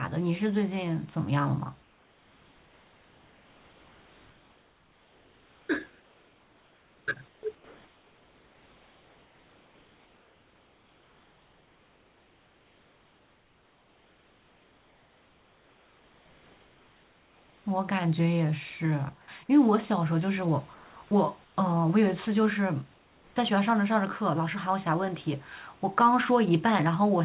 的。你是最近怎么样了吗？我感觉也是，因为我小时候就是我，我，呃，我有一次就是在学校上着上着课，老师喊我写问题，我刚说一半，然后我